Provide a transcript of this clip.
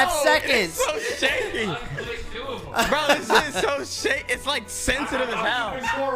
Yo, seconds. so shaky. bro, this is so shake. It's like sensitive as hell. You can score